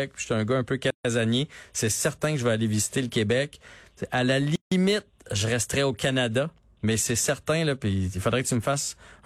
je suis un gars un peu casanier. C'est certain que je vais aller visiter le Québec. À la limite, je resterai au Canada mais c'est certain, là, puis il faudrait que tu me fasses